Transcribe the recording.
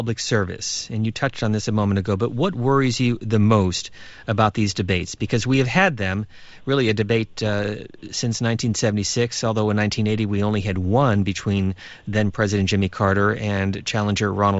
service. And you touched on this a moment ago, but what worries you the most about these debates? Because we have had them, really a debate uh, since 1976, although in 1980 we only had one between then President Jimmy Carter and challenger Ronald